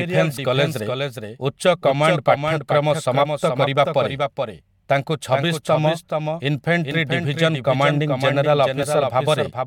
imperial defence କଲେଜରେ ଉଚ୍ଚ command ପାଠ୍ୟକ୍ରମ ସମାପ୍ତ କରିବା ପରେ, ତାଙ୍କୁ ଛବିଶ ତମ infantry division commanding general officer ଭାବରେ